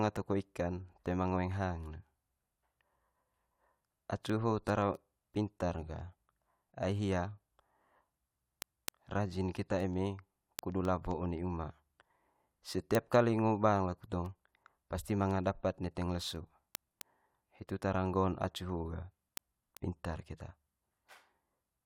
toko ikan toe manga ngoeng hang ne. Acu ho tara pintar ne ga ai hia rajin keta eme kdud lawo one uma, setiap kali ngo bang laku tong pasti manga dapat neteng leso, hitu tara nggo'n acu ho gah pintar keta.